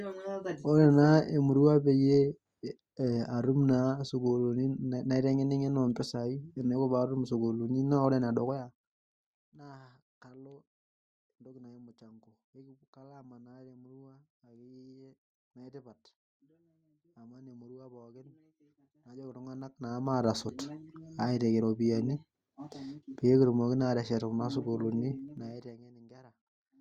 Ore naa emurua peyie eya atum naa isukuluni naiteng'ening'ena ompisai ore enaiko paatum isukuluni naa ore enedukuya naa kalo entoki naji mchango kalo amanaa temurua akeyie yie naitipat aman emurua pookin najoki iltung'anak naa maatasot aiteki iropiani pekitumoki naa ateshet kuna sukuluni naiteng'en inkera